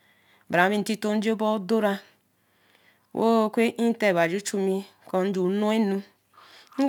bra be ntito nja obor odo-na we oka intel ba ju chu me kɔ̄ ju knorno nga